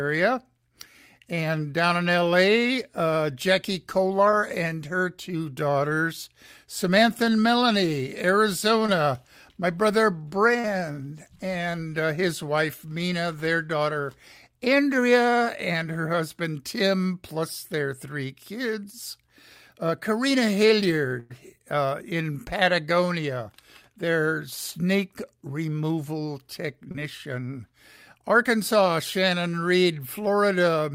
area. And down in LA, uh, Jackie Kolar and her two daughters, Samantha and Melanie, Arizona, my brother Brand and uh, his wife Mina, their daughter Andrea, and her husband Tim, plus their three kids. Uh, Karina Hilliard uh, in Patagonia, their snake removal technician. Arkansas, Shannon Reed, Florida,